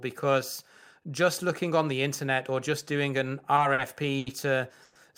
because just looking on the internet or just doing an rfp to